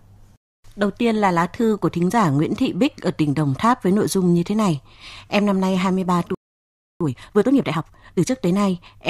Đầu tiên là lá thư của thính giả Nguyễn Thị Bích ở tỉnh Đồng Tháp với nội dung như thế này. Em năm nay 23 tuổi, vừa tốt nghiệp đại học. Từ trước tới nay,